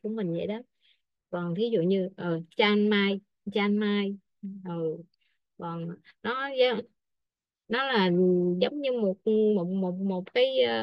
của mình vậy đó còn thí dụ như ờ Chiang Mai Chiang Mai ừ còn nó nó là giống như một một một một cái ờ,